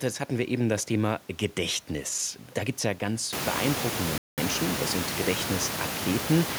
jetzt hatten wir eben das Thema Gedächtnis. Da gibt es ja ganz beeindruckende Menschen, das sind Gedächtnisathleten,